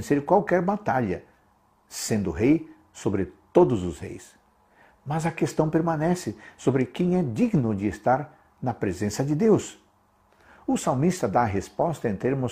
vencer qualquer batalha, sendo rei sobre todos os reis. Mas a questão permanece sobre quem é digno de estar na presença de Deus. O salmista dá a resposta em termos